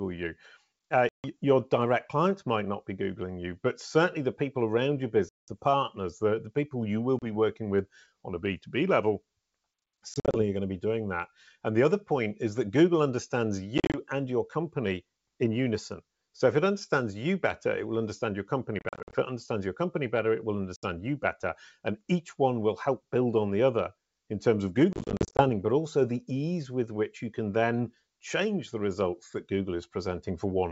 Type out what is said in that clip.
you. Uh, your direct clients might not be Googling you, but certainly the people around your business, the partners, the, the people you will be working with on a B2B level, certainly are going to be doing that. And the other point is that Google understands you and your company in unison. So if it understands you better, it will understand your company better. If it understands your company better, it will understand you better. And each one will help build on the other in terms of Google's understanding, but also the ease with which you can then change the results that Google is presenting for one